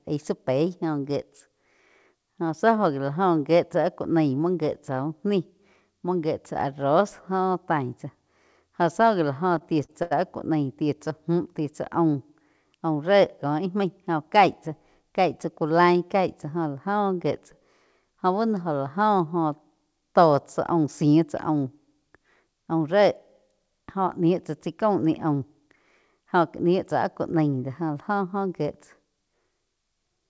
aig zá peí óh gíe tsáh óh tsi óh la gó gíe tsá áh ku naí múo ngie tsá úh ni, múo gíe tsá arroz jo tain tsá jó si oh la óh ti tsá ku naí ti tsá múh ti tsá aum, aum ré cóh íh maig gó caig tsá caig tsá ku lain caig tsá. Jo la óh gie tsá jóh buu no óh la joh óh tó cha aum zííh tsá aum, aum ré joh ni tsá chai caum ni aum joh níh tsá áh ku nain doh joo áh jo oh gie tsá